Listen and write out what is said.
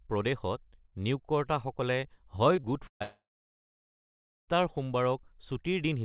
প্ৰদেশত, "নিয়োগকৰ্তাসকলে হয় গুড ফ্ৰাইডে ইষ্টাৰ সোমবাৰক ছুটীৰ দিন